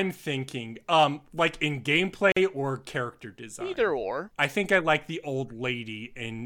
thinking, um, like in gameplay or character design. Either or. I think I like the old lady in